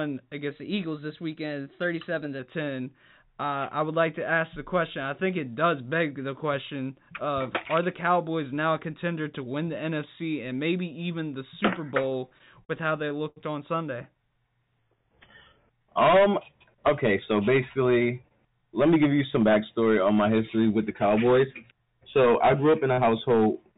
against the Eagles this weekend, thirty-seven to ten, uh, I would like to ask the question. I think it does beg the question of are the Cowboys now a contender to win the NFC and maybe even the Super Bowl with how they looked on Sunday? Um. Okay. So basically, let me give you some backstory on my history with the Cowboys. So I grew up in a household